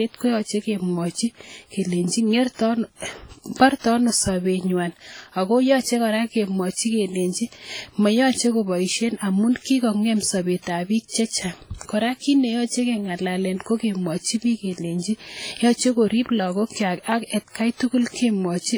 koyache kemwachi kelenchi porton ano sapennywa ako yache kora kemwachi kelenchi mayache kopaishe amun kikong' sapet ap piik che chang'. Kora Kiit ne yache keng'alalen ko kemwachi piik kelenchi yache korip lagokwak ak atian tugul kemwachi